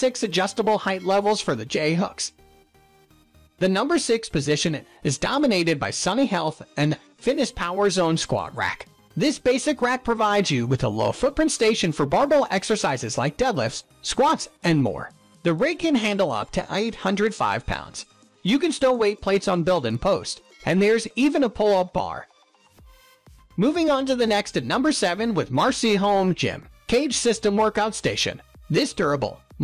adjustable height levels for the J-hooks. The number 6 position is dominated by Sunny Health and Fitness Power Zone Squat Rack. This basic rack provides you with a low footprint station for barbell exercises like deadlifts, squats, and more. The rig can handle up to 805 pounds. You can still weight plates on build and post, and there's even a pull-up bar. Moving on to the next at number 7 with Marcy Home Gym, Cage System Workout Station. This durable,